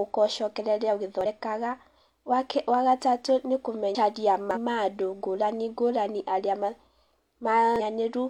ũgũka ũcokererie ũgĩthondekaga. Wa gatatũ nĩ kũmenya ũgũcaria ma andũ ngũrani ngũrani arĩa mena gĩkinyanĩru,